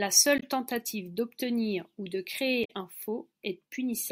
La seule tentative d'obtenir ou de créer un faux est punissable